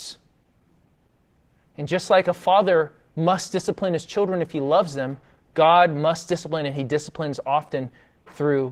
And just like a father must discipline his children if he loves them, God must discipline, and he disciplines often through